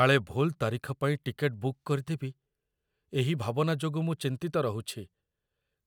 କାଳେ ଭୁଲ୍‌ ତାରିଖ ପାଇଁ ଟିକେଟ୍‌ ବୁକ୍ କରିଦେବି, ଏହି ଭାବନା ଯୋଗୁଁ ମୁଁ ଚିନ୍ତିତ ରହୁଛି,